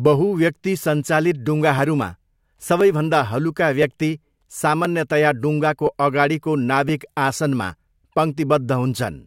बहु व्यक्ति सञ्चालित डुङ्गाहरूमा, सबैभन्दा हलुका व्यक्ति सामान्यतया डुङ्गाको अगाडिको नाविक आसनमा पङ्क्तिबद्ध हुन्छन्।